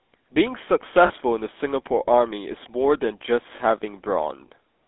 being successful in the Singapore Army is more than just having brawn